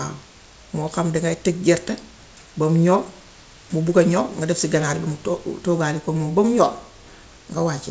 waaw. Moo xam dangay teg gerte bam ñor mu bugga ñor nga def si ganaar mu toggale kook moom bem ñor, nga wàcce